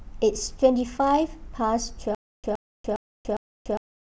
it's twenty five past twelve